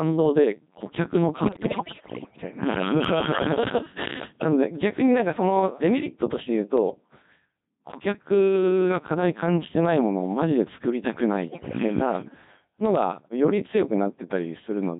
反動で顧客の課題解きたいみたいな。なるほど。なんで逆になんかそのデメリットとして言うと、顧客が課題感じてないものをマジで作りたくないみたいなのがより強くなってたりするの